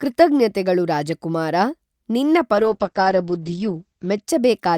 ಕೃತಜ್ಞತೆಗಳು ರಾಜಕುಮಾರಾ ನಿನ್ನ ಪರೋಪಕಾರ ಬುದ್ಧಿಯು ಮೆಚ್ಚ ಬೇಕಾದ್ದೆ